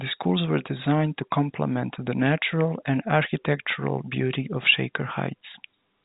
The schools were designed to complement the natural and architectural beauty of Shaker Heights.